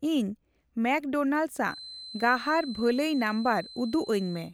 ᱤᱧ ᱢᱮᱠᱰᱳᱱᱟᱞᱰᱥ ᱟᱜ ᱜᱟᱦᱟᱨ ᱵᱷᱟᱹᱞᱟᱹᱭ ᱱᱟᱢᱵᱟᱨ ᱩᱫᱩᱜ ᱟᱹᱧᱢᱮ᱾